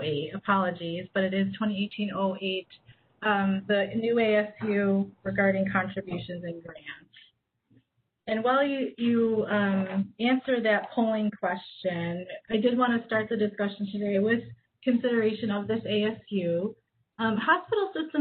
Apologies, but it is 2018-08 um, the new ASU regarding contributions and grants. And while you, you um, answer that polling question, I did want to start the discussion today with consideration of this ASU. Um, hospital systems